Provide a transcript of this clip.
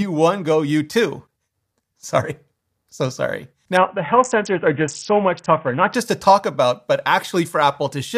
U1 go U2? Sorry. So sorry. Now, the health sensors are just so much tougher, not just to talk about, but actually for Apple to